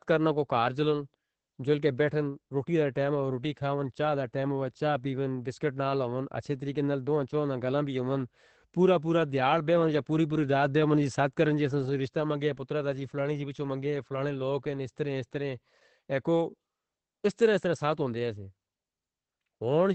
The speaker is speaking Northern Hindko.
کرنا کو کار جلیں، جل کے بیٹھیں، روٹی دا ٹائم ہووے، روٹی کھاویں، چائے دا ٹائم ہووے، چائے پیویں، بسکٹ نال آؤں، اچھے طریقے نال دوناں چوؤں ناں گالاں بھیوں۔ پورا پورا دیال بیؤں یا پوری پوری رات بیؤں، جی ست کرن جی، اساں سنسو رشتہ منگے، پتر دا جی فلانی جی بچو منگے، فلانے لوگ ہیں، اس طرح اس طرح ہیں۔ ایکو اس طرح اس طرح سات ہونے ہیں سے۔ ہون